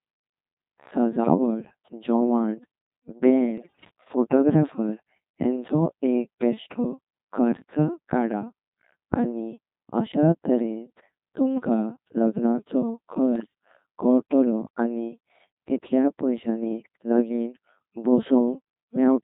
सजावट, जोवण, band, photographer हेंचो एक बेस्टो खर्च काडा। आणि अशा तऱ्हेन तुमका लग्नाचो खर्च कायतलो आणि तितल्या पैशांनी लगीन बसोंग